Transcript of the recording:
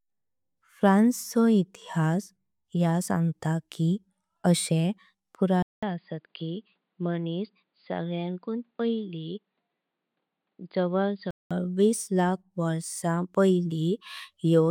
फ्रान्स सो इतिहास या सांगता कि अशे पुरावे आसात। कि मानिस सगळ्यांकुन पायली जावळ जावळ वीस लाख। वर्षां पायली येउन